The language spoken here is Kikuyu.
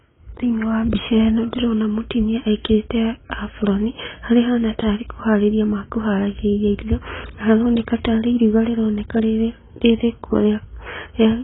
Thĩiniĩ wa mbica ĩno ndĩrona mũtimia ekĩrĩte aburoni harĩa ahana tarĩ kũharĩria mekũharagiria irio, na haroneka tarĩ iruga rĩrĩ rĩrĩkuo rĩa